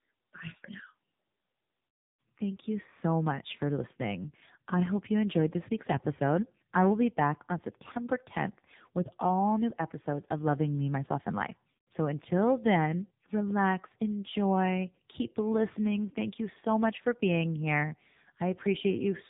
Bye for now. Thank you so much for listening. I hope you enjoyed this week's episode. I will be back on September 10th with all new episodes of Loving Me, Myself, and Life. So until then, relax, enjoy, keep listening. Thank you so much for being here. I appreciate you